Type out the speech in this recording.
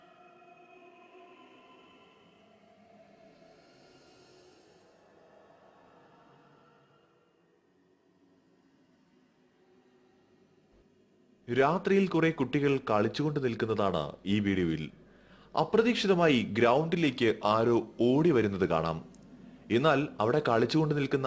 രാത്രിയിൽ കുറെ കുട്ടികൾ കളിച്ചുകൊണ്ട് നിൽക്കുന്നതാണ് ഈ വീഡിയോയിൽ അപ്രതീക്ഷിതമായി ഗ്രൗണ്ടിലേക്ക് ആരോ ഓടി വരുന്നത് കാണാം എന്നാൽ അവിടെ കളിച്ചുകൊണ്ട് നിൽക്കുന്ന